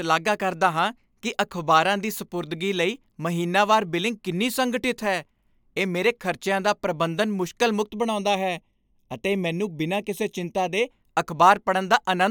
ਸ਼ਲਾਘਾ ਕਰਦਾ ਹਾਂ ਕੀ ਅਖ਼ਬਾਰਾਂ ਦੀ ਸਪੁਰਦਗੀ ਲਈ ਮਹੀਨਾਵਾਰ ਬਿਲਿੰਗ ਕਿੰਨੀ ਸੰਗਠਿਤ ਹੈ ਇਹ ਮੇਰੇ ਖ਼ਰਚਿਆਂ ਦਾ ਪ੍ਰਬੰਧਨ ਮੁਸ਼ਕਲ ਮੁਕਤ ਬਣਾਉਂਦਾ ਹੈ ਅਤੇ ਮੈਨੂੰ ਬਿਨਾਂ ਕਿਸੇ ਚਿੰਤਾ ਦੇ ਅਖ਼ਬਾਰ ਪੜ੍ਹਣ ਦਾ ਅਨੰਦ